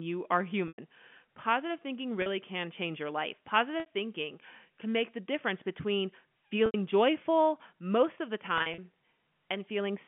you are human. Positive thinking really can change your life. Positive thinking can make the difference between feeling joyful most of the time and feeling